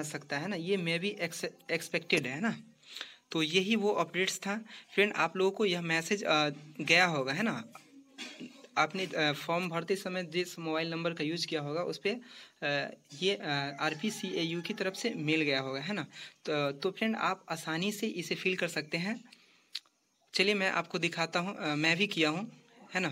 सकता है ना ये मे भी एक्सपेक्टेड है ना तो यही वो अपडेट्स था फ्रेंड आप लोगों को यह मैसेज गया होगा है ना आपने फॉर्म भरते समय जिस मोबाइल नंबर का यूज़ किया होगा उस पर ये R P C A U की तरफ से मिल गया होगा है ना तो, तो फ्रेंड आप आसानी से इसे फिल कर सकते हैं चलिए मैं आपको दिखाता हूँ मैं भी किया हूँ है ना